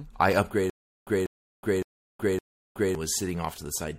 I upgraded was sitting off to the side